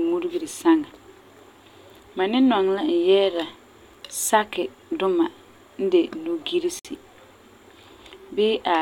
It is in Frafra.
muregere saŋa, mam ni nɔŋɛ la n yɛɛra saki duma n de nugiresi bii